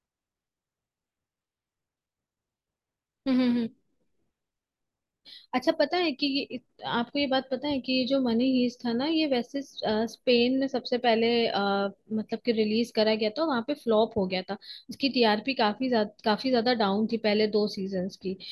हम्म हम्म, हम्म। अच्छा पता है कि ये- आपको ये बात पता है कि ये जो मनी हीस्ट था ना ये वैसे अ, स्पेन में सबसे पहले अ, मतलब कि रिलीज करा गया था वहां पे फ्लॉप हो गया था इसकी टीआरपी काफी ज्यादा काफी ज्यादा डाउन थी पहले दो सीजन्स की